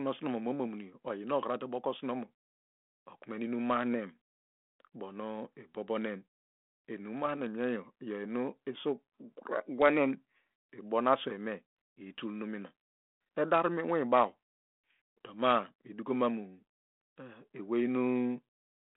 osinomome omomunu yo oyi nu ohrate ubo osinomo okwen in hnem bonu ibobosemen inumahine yo us gwane ibonu aswe me iyitulnumina edar minwibaw do ma miduko manu ewey nu